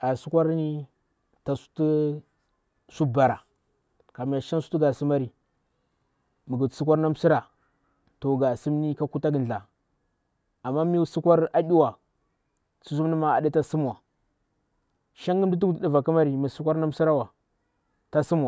ta sutu sur bara kamya nshang su tu nga simarri mnguwutu su kwar na msira toh nga msimini ka nkutanga mda ama musikwar ɗuwa sisumni ma adaita simwa shang mdu ti ngu wuti mdiva nkkamari msukwarni msirawa ta simwa